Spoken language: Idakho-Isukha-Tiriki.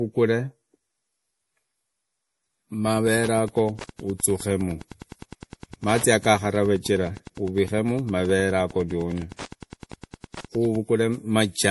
uvukure mavere gago uzuke mu, mazi gago gararanjira urikemu mevere gago ndiono, uvukure majani